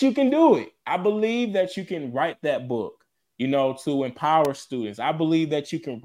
you can do it. I believe that you can write that book, you know, to empower students. I believe that you can